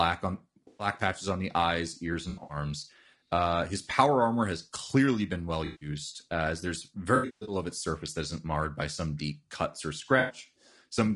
black on black patches on the eyes, ears, and arms. Uh, his power armor has clearly been well used, as there's very little of its surface that isn't marred by some deep cuts or scratch. Some